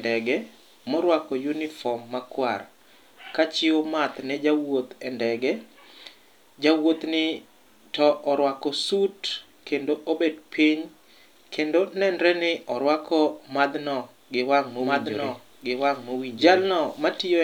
ndege morwako uniform makwar kachiwo math ne jawuoth e ndege. Jawuothni to orwako suit kendo obet piny kendo nenore ni orwako madhno gi wang' mowinjore. Jalno matiyoe